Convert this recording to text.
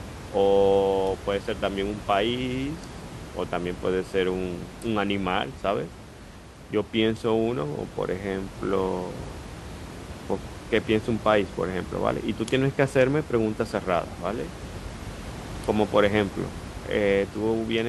o puede ser también un país o también puede ser un, un animal, ¿sabes? Yo pienso uno, por ejemplo... po- qué piensa un país, por ejemplo, ¿vale? Y tú tienes que hacerme preguntas cerradas, ¿vale? Como por ejemplo, eh, tú vienes